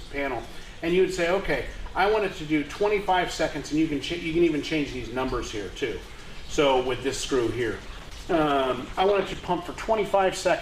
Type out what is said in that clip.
panel. And you would say, okay, I want it to do 25 seconds and you can, you can even change these numbers here too. So with this screw here, um, I want it to pump for 25